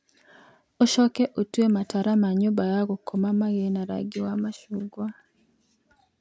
ũcoke ũtue matara ma nyũmba ya gũkoma magĩe na rangi wa macungwa